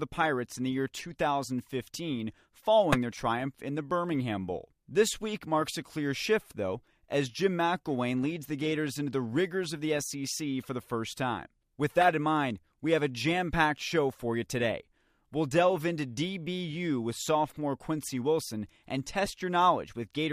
the Pirates in the year 2015, following their triumph in the Birmingham Bowl. This week marks a clear shift, though, as Jim McElwain leads the Gators into the rigors of the SEC for the first time. With that in mind, we have a jam packed show for you today. We'll delve into DBU with sophomore Quincy Wilson and test your knowledge with Gator